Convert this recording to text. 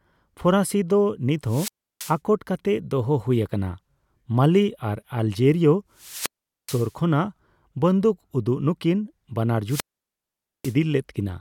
ᱯᱷᱚᱨᱟᱥᱤ ᱫᱚ ᱱᱤᱛᱦᱚᱸ ᱟᱠᱚᱴ ᱠᱟᱛᱮ ᱫᱚᱦᱚ ᱦᱩᱭ ᱟᱠᱟᱱᱟ, ᱢᱟᱞᱤ ᱟᱨ ᱟᱞᱡᱮᱨᱤᱭᱚ ᱠᱷᱚᱱᱟᱜ ᱵᱟᱹᱫᱩᱠ ᱩᱫᱩᱜ ᱱᱩᱠᱤᱱ ᱵᱟᱱᱟᱨ ᱤᱫᱤ ᱞᱮᱫ ᱠᱤᱱᱟ